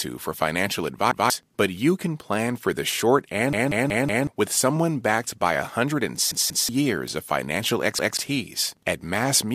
to for financial advice but you can plan for the short and long term with someone backed by 170 years of financial expertise at